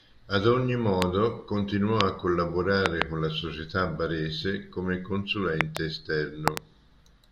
Ad ogni modo, continuò a collaborare con la società barese come consulente esterno.